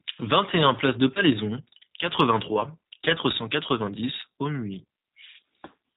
vingt et un place de Palayson, quatre-vingt-trois, quatre cent quatre-vingt-dix au Muy